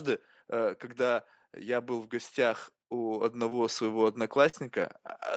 э, когда я был в гостях у одного своего одноклассника, а, а,